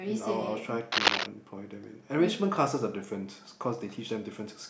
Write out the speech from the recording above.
and I'll I'll try to not employ them in enrichment classes are different because it teach them different